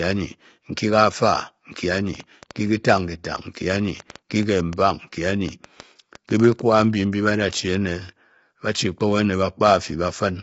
difi ke bikwa a byi